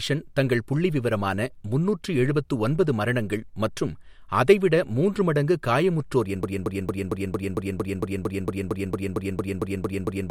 commission தங்கள் புள்ளிவிவரமான முன்னூற்று எழுபத்து ஒன்பது மரணங்கள் மற்றும் அதை விட மூன்று மடங்கு காயமுற்றோர் என்பதை